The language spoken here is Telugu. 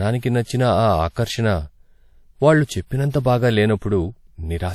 జనానికి నచ్చిన ఆ ఆకర్షణ వాళ్ళు చెప్పినంత బాగా లేనప్పుడు నిరాశ